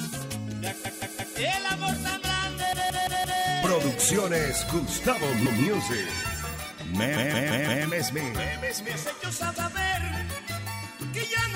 Producciones Gustavo Music. Memes Me. Memes Me has hecho saber que ya no